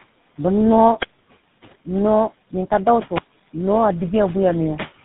bənno nə nuəng kə dau tənwʊng